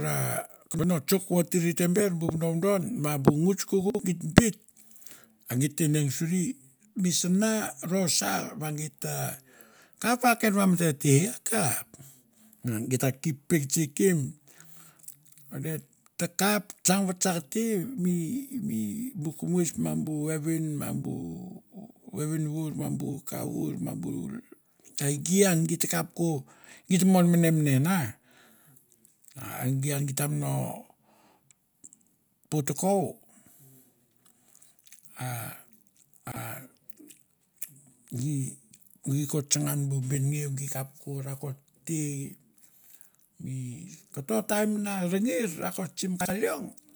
a keno tsauk votrie bu vodovodon, vah bu ngus kokouk gie beit, a gie te deng surie misana vosar va gie ta, kap va keng vamte te, akap malan. Gie ta ki peuksti keim. So that ta kap tsang vatsakte mie mie bu komois mah bu vevien, ma bu vevien voir, mah bu ka vour, ma bu egie ian gie ta kap ko giet mon menemenen. Aa a. Egie ian gie tamno peit ko, a a gie gie ko tsana ian bu beinageu, gie kap ko vakot te. Mi koto taim na rengeir vakot sim ka leong,